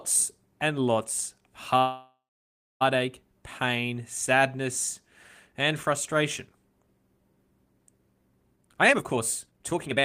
and lots of heartache, pain, sadness, and frustration. I am, of course, talking